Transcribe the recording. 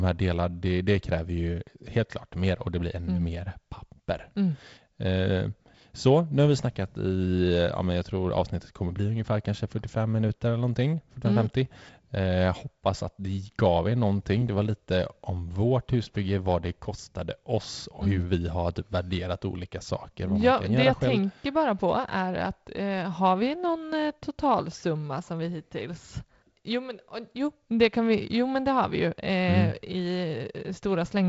här delarna, det, det, kräver ju helt klart mer och det blir ännu mm. mer papper papper. Mm. Eh, så, nu har vi snackat i, ja, men jag tror avsnittet kommer bli ungefär kanske 45 minuter eller någonting, 45-50. Mm. Eh, hoppas att det gav er någonting. Det var lite om vårt husbygge, vad det kostade oss och hur mm. vi har typ värderat olika saker. ja, det jag själv. tänker bara på är att eh, har vi någon eh, totalsumma som vi hittills Jo men, jo, det kan vi, jo, men det har vi ju eh, mm. i stora slängar